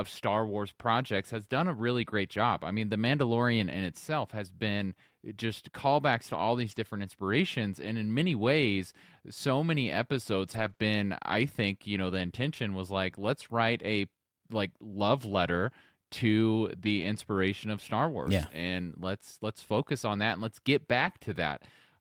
Star Wars projects has done a really great job. I mean, The Mandalorian in itself has been just callbacks to all these different inspirations. And in many ways, so many episodes have been, I think, you know, the intention was like, let's write a like love letter to the inspiration of Star Wars. Yeah. And let's let's focus on that and let's get back to that.